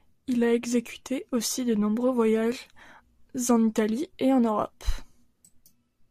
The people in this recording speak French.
Il a exécuté aussi de nombreux voyages en Italie et en Europe.